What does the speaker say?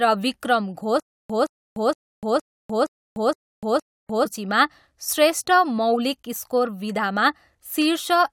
र विक्रम घोष सूचीमा श्रेष्ठ मौलिक स्कोर विधामा शीर्ष